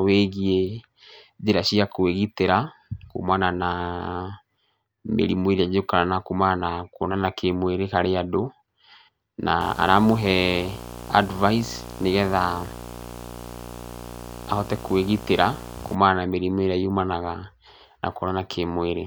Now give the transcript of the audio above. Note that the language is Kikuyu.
wĩgiĩ njĩra cia kwĩgitĩra kumana na mĩrimũ ĩrĩa yũkaga kumana na kũonana kĩmwĩrĩ harĩ andũ, na aramũhe advice nĩgetha, ahote kwĩgitĩra, kumana na mĩrimũ ĩrĩa yumanaga na kũonana kĩmwĩrĩ.